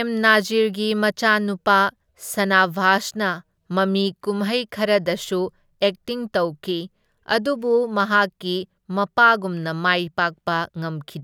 ꯅꯥꯖꯤꯔꯒꯤ ꯃꯆꯥꯅꯨꯄꯥ ꯁꯅꯥꯚꯥꯁꯅ ꯃꯃꯤ ꯀꯨꯝꯍꯩ ꯈꯔꯗꯁꯨ ꯑꯦꯛꯇꯤꯡ ꯇꯧꯈꯤ, ꯑꯗꯨꯕꯨ ꯃꯍꯥꯛꯀꯤ ꯃꯄꯥꯒꯨꯝꯅ ꯃꯥꯏ ꯄꯥꯛꯄ ꯉꯝꯈꯤꯗꯦ꯫